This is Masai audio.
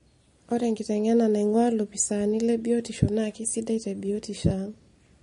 Ore enkitengena nainguaa lopisaani lebiotisho naa keisidai tebiotisho ang'.